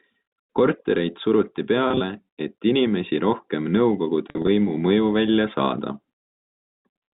Kortereid suruti peale, et inimesi rohkem nõukogude võimu mõjuvälja saada.